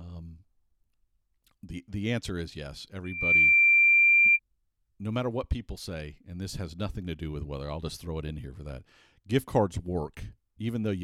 um, the the answer is yes everybody no matter what people say and this has nothing to do with whether i'll just throw it in here for that gift cards work even though you